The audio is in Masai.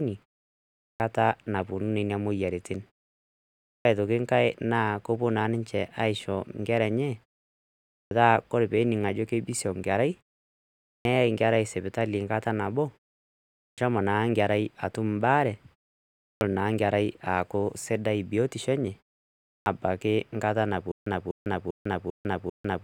kata naapuonu ninia moyiaritin, aitoki nkae naa kopuo naa ninche aisho nkera enye metaa ore peening ajo keibisiong nkerai neyae nkerai sipitali nkata nabo meshomo naa nkerai atum mbaare nolo naa nkerai aaku sidai biotisho enye, abaki nkata naapuonu